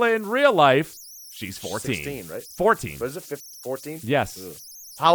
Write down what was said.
in real life, she's 14. 16, right? 14. Was it 15, 14? Yes. Ugh. How